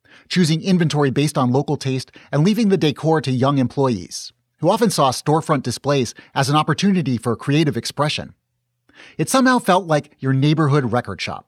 choosing inventory based on local taste and leaving the decor to young employees, who often saw storefront displays as an opportunity for creative expression. It somehow felt like your neighborhood record shop,